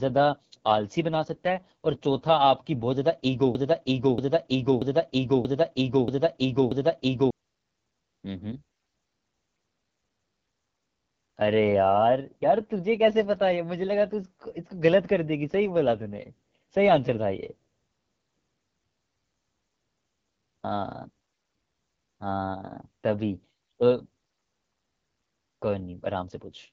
ज़्यादा आलसी बना सकता है और चौथा आपकी बहुत ज़्यादा ईगो है अरे यार यार तुझे कैसे पता है मुझे लगा तू इसको, इसको गलत कर देगी सही बोला तूने सही आंसर था ये हाँ हाँ तभी तो कोई नहीं आराम से पूछ